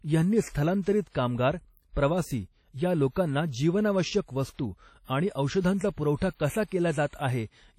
यांनी स्थलांतरीत कामगार, प्रवासी, या लोकांना जीवनावश्यक वस्तू आणि औषधांचा पुरवठा कसा केला जात आहे,